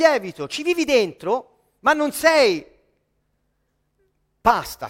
lievito, ci vivi dentro, ma non sei pasta,